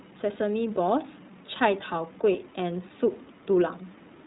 Sesame Balls Chai Tow Kuay and Soup Tulang